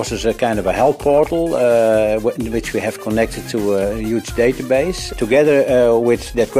forces a kind of a help portal uh, which we have connected to a huge database. Together uh, with that